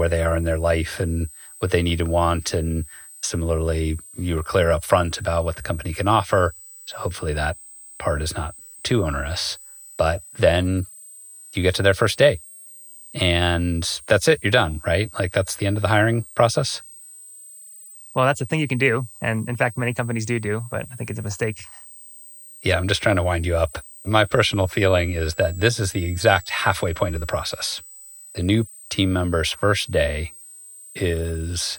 where they are in their life and what they need and want. And similarly, you were clear up front about what the company can offer. So hopefully that part is not too onerous. But then you get to their first day and that's it. You're done, right? Like that's the end of the hiring process. Well, that's a thing you can do. And in fact, many companies do do, but I think it's a mistake. Yeah, I'm just trying to wind you up. My personal feeling is that this is the exact halfway point of the process. The new team member's first day is